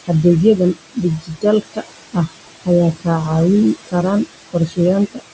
Adeegyada dijitaalka ah ayaa kaa caawin kara qorsheynta